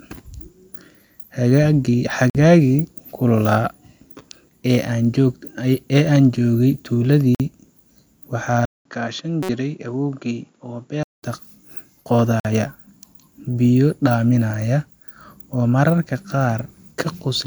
Xagaagii kululaa ee aan joogay tuuladii, waxaan la kaashan jiray awoowgay oo beerta qodaya, biyo dhaaminaya, oo mararka qaar ka